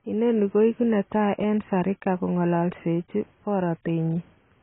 Inoni koiku netai eng Zarika kongololsechi borote nyin.